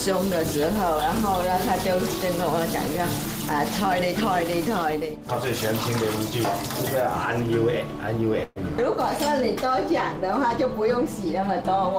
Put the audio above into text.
凶的时候，然后让她就跟着我讲一下。啊 t o i l e t t o i l e t t o i l e t 他最喜欢听的一句是那个 n u a n u m 如果说你多讲的话，就不用洗那么多